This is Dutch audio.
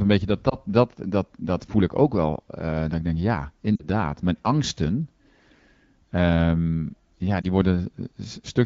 een beetje dat dat, dat, dat, dat voel ik ook wel. Uh, dat ik denk, ja, inderdaad. Mijn angsten, ehm, ja, die worden stukje